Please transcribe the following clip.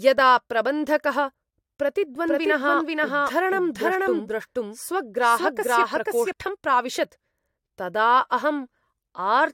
यदा प्रबन्धकः प्रतिद्वन्द्विनः उद्धरणं द्रष्टुं स्वग्राहकस्य प्रकोष्ठं प्राविशत् तदा अहं